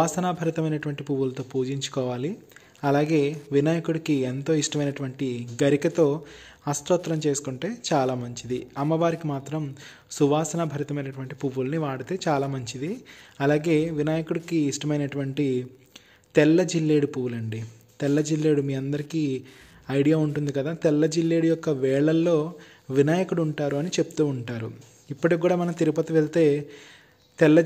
సువాసనాభరితమైనటువంటి పువ్వులతో పూజించుకోవాలి అలాగే వినాయకుడికి ఎంతో ఇష్టమైనటువంటి గరికతో అష్టోత్తరం చేసుకుంటే చాలా మంచిది అమ్మవారికి మాత్రం సువాసన భరితమైనటువంటి పువ్వుల్ని వాడితే చాలా మంచిది అలాగే వినాయకుడికి ఇష్టమైనటువంటి తెల్ల జిల్లేడు పువ్వులండి తెల్ల జిల్లేడు మీ అందరికీ ఐడియా ఉంటుంది కదా తెల్ల జిల్లేడు యొక్క వేళల్లో వినాయకుడు ఉంటారు అని చెప్తూ ఉంటారు ఇప్పటికి కూడా మనం తిరుపతి వెళ్తే తెల్ల